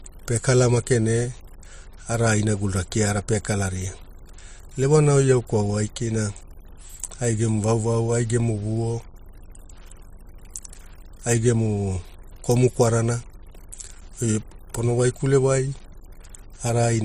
pekala make ne araai inagulura kiara pekalaria, lewana oi au kwaua akina ai gemu vauvau, ai gemu vuo, ai gemu komu kwarana, oi pono waikulewai araai